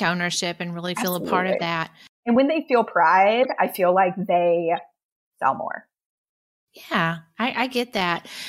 ownership and really feel Absolutely. a part of that. And when they feel pride, I feel like they sell more. Yeah, I, I get that.